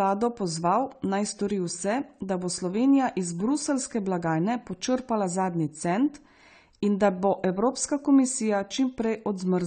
vlado pozval, naj stori vse, da bo Slovenija iz bruseljske blagajne počrpala zadnji cent in da bo Evropska komisija čim prej